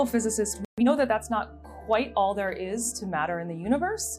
physicists, we know that that's not quite all there is to matter in the universe.